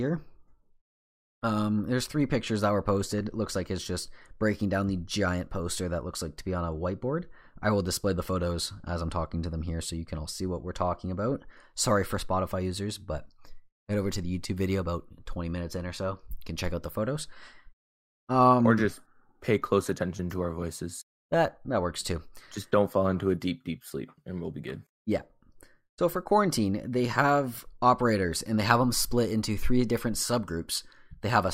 here. Um, there's three pictures that were posted. It looks like it's just breaking down the giant poster that looks like to be on a whiteboard. I will display the photos as I'm talking to them here so you can all see what we're talking about. Sorry for Spotify users, but head over to the YouTube video about 20 minutes in or so. You can check out the photos. Um, or just pay close attention to our voices. That that works too. Just don't fall into a deep, deep sleep, and we'll be good. Yeah. So for quarantine, they have operators, and they have them split into three different subgroups. They have